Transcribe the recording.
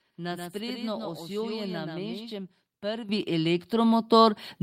Nad sprednjo osjo je nameščen prvi elektromotor,